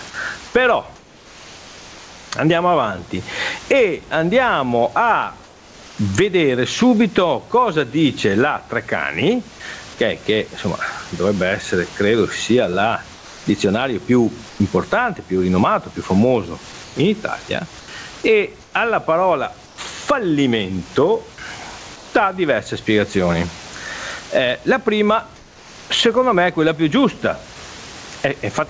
Però andiamo avanti e andiamo a vedere subito cosa dice la Trecani, okay, che insomma dovrebbe essere, credo sia la dizionario più importante, più rinomato, più famoso in Italia, e alla parola fallimento dà diverse spiegazioni. Eh, la prima, secondo me, è quella più giusta. E, infatti